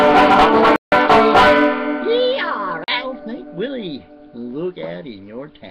Willie, look out in your